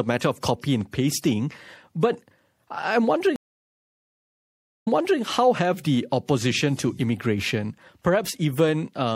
matter of copy and pasting, but I'm wondering how have the opposition to immigration, perhaps even um,